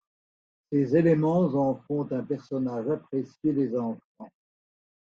Ces éléments en font un personnage apprécié des enfants.